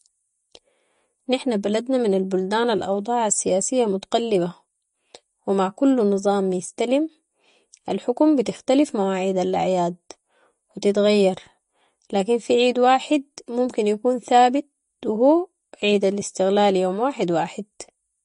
نحن بلدنا من البلدان الاوضاعها السياسة متقلبة و مع كل نظام يستلم الحكم بتختلف مواعيد الاعياد و تتغيير، لكن في عيد واحد ممكن يكون ثابت و هوعيد الاستقلال يوم واحد واحد.